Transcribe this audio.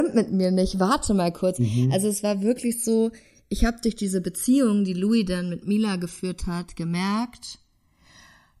mit mir nicht, warte mal kurz. Mhm. Also es war wirklich so, ich habe durch diese Beziehung, die Louis dann mit Mila geführt hat, gemerkt,